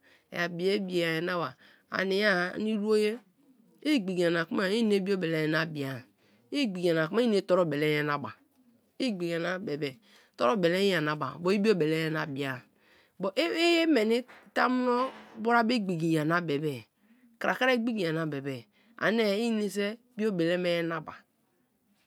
abiye biye a nyanaba a nia anie iro ye. I igbiki nyana kuma ine biobele nyana bia, i igbiki nyana be be torubele i nyana ba kuma i biobele nyanaba but i mene tamuno bara be igbiki nyanam bebe, krakra igbiki nyanam bebe anie inete biobele me nyanaba